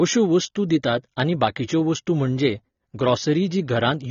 अश्यो वस्तू दितात आनी बाकीच्यो वस्तू म्हणजे, ग्रॉसरी जी घरांत